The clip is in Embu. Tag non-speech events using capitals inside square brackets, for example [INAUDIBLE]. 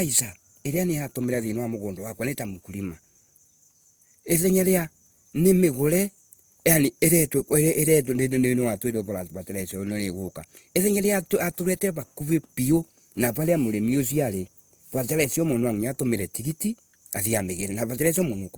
iria niratumira mugundari wakwa nita mukurima, ithenya ya nimigure, yaani iretwe i [HESITATION] end [HESITATION] iretwenwaniwatirire ratalaisa iyo niiguka. Ithenya ria aturetere rakuri pio, na raria mukurima usio ari, ratelesa iyo mundu nwanginya atumire tiaiti, athii amigire na ratelesa iyo mundu ni